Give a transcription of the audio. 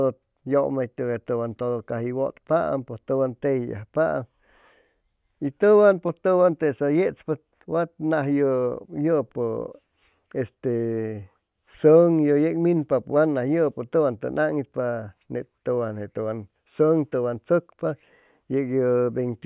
yʉmaytʉgay tʉwan todo caji wʉtpaam caji tʉwan tejiajpaam y tʉwan pʉj tesa yechpa wat naj yʉ yʉpʉ este sʉŋ ye yec minpapʉ wat naj yʉpʉ tʉwan tʉn aŋitpa net tʉwanje tʉwan sʉn tʉwan tzʉcpa yec yʉ